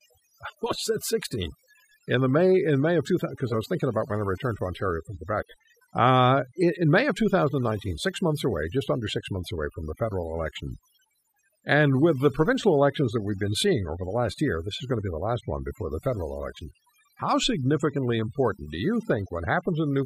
I almost said 16. In the May in May of 2000, because I was thinking about when I returned to Ontario from Quebec. Uh, in, in, May of 2019, six months away, just under six months away from the federal election, and with the provincial elections that we've been seeing over the last year, this is going to be the last one before the federal election. How significantly important do you think what happens in